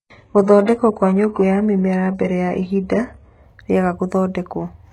Gũthondekwo kwa Nyũngũ ya Mĩmera Mbere ya Ihinda Rĩaga Gũthondekwo